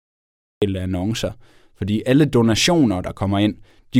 nogle, betalte annoncer. Fordi alle donationer, der kommer ind, de